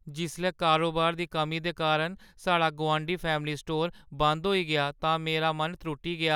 जिसलै कारोबार दी कमी दे कारण साढ़ा गुआंढी फैमली स्टोर बंद होई गेआ तां मेरा मन त्रुट्टी गेआ